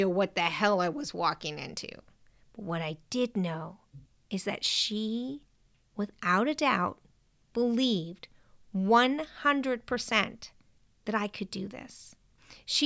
what the hell I was walking into. But what I did know is that she, without a doubt, believed 100% that I could do this. She